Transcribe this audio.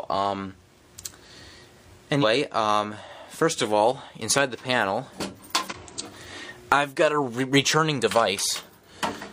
um, anyway, um, first of all, inside the panel, I've got a re returning device.